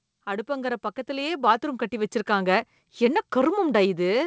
அடுப்பங்கர பக்கத்திலேயே பாத்ரூம் கட்டி வச்சிருக்காங்க என்ன கருமம்டா இது!